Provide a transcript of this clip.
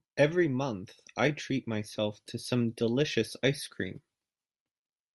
Every month, I treat myself to some delicious ice cream.